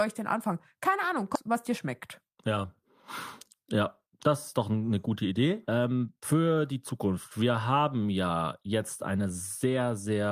ich denn anfangen? Keine Ahnung, koch was dir schmeckt. Ja. Ja, das ist doch eine gute Idee ähm, für die Zukunft. Wir haben ja jetzt eine sehr,